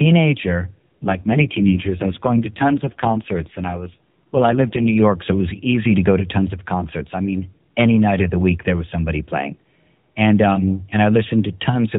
teenager, like many teenagers, I was going to tons of concerts and I was, well, I lived in New York, so it was easy to go to tons of concerts. I mean, any night of the week, there was somebody playing. And, um, and I listened to tons of